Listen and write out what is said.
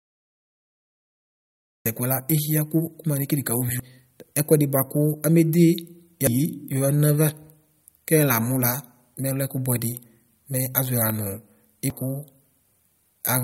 tatɛkuɛ la ehiaku kumane kele kawuviwani, ɛkuɛdi buaku amedee yaniyeyie yoyǝdu naava kɛɣlaamu la mɔlɛkubuɛdi. Mɛ aʒɔɛla nu buaku